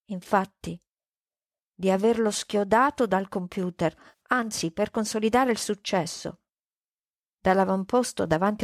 infatti, di averlo schiodato dal computer, anzi per consolidare il successo. Dall'avamposto davanti